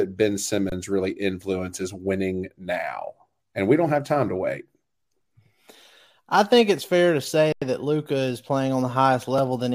that Ben Simmons really influences winning now. And we don't have time to wait. I think it's fair to say that Luka is playing on the highest level than